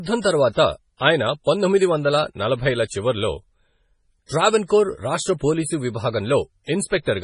యుద్ధం తర్వాత ఆయన పంతొమ్మిది వందల నలభైల చివరలో ట్రావెన్కోర్ రాష్ట్ర పోలీసు విభాగంలో ఇన్స్పెక్టర్గా